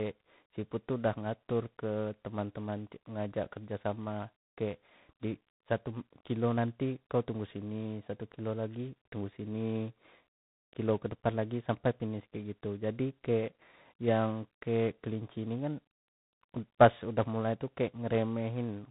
siput tu lah ngato ke teman- teman ngajak kerja samo kek satu kilo nanti kau tunggu sini, satu kilo lagi kau tunggu sini kilo ke depan lagi sampai finish jadi kek yang kek kelinci ni kan pas baru mulai tu kan kek ngeremehin,